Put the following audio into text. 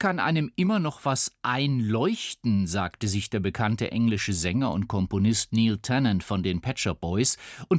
kann einem immer noch was einleuchten, sagte sich der bekannte englische Sänger und Komponist Neil Tennant von den Patcher Boys und